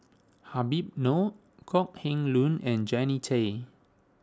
Habib Noh Kok Heng Leun and Jannie Tay